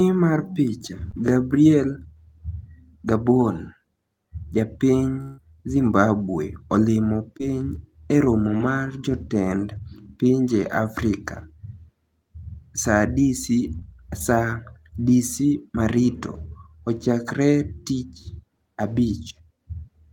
mar pich, Gabriel Gaboni japiniy Zimbabwe olimo piniy e romo mar jotenid pinije africa SaaDC mirito ochakre tich abich